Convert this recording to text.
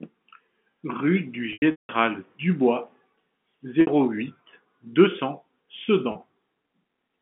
Rue du Général Dubois, zéro huit, deux cents Sedan